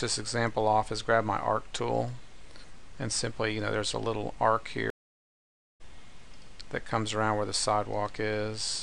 this example off is grab my arc tool and simply, you know, there's a little arc here that comes around where the sidewalk is.